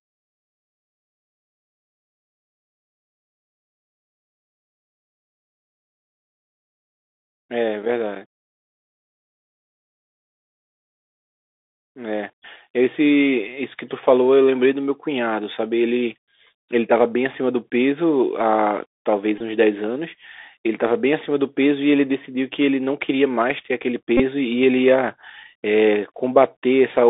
é verdade. É. Esse, isso que tu falou, eu lembrei do meu cunhado, sabe? Ele Ele estava bem acima do peso há talvez uns 10 anos. Ele estava bem acima do peso e ele decidiu que ele não queria mais ter aquele peso e ele ia é, combater essa